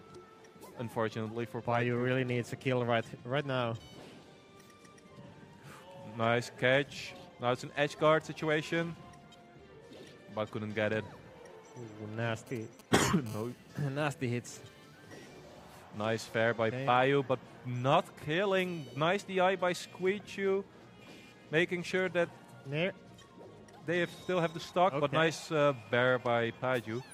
Unfortunately for Why you really needs a kill right right now. Nice catch. Now it's an edge guard situation, but couldn't get it. Ooh, nasty. no. nasty hits. Nice fair by okay. Paju, but not killing. Nice DI by Squeachu, making sure that yeah. they have still have the stock, okay. but nice uh, bair by Paju.